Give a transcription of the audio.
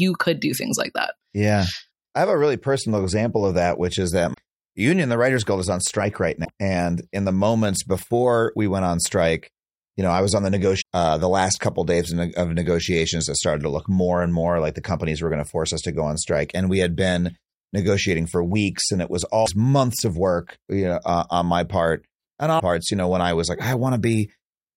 you could do things like that yeah I have a really personal example of that, which is that Union, the Writers Guild, is on strike right And in the moments before we went on strike, you know, I was on the negotiating Uh, the last couple of days of negotiations that started to look more and more like the companies were going to force us to go on strike, and we had been negotiating for weeks, and it was all was months of work, you know, uh, on my part and parts. You know, when I was like, I want to be